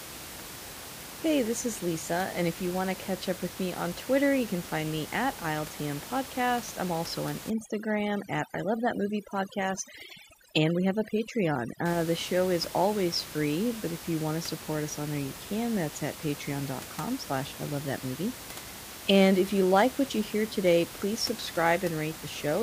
Hey, this is Lisa, and if you want to catch up with me on Twitter, you can find me at ILTM Podcast. I'm also on Instagram at I Love That Movie Podcast, and we have a Patreon. Uh, the show is always free, but if you want to support us on there, you can. That's at patreon.com slash I Love That Movie. And if you like what you hear today, please subscribe and rate the show.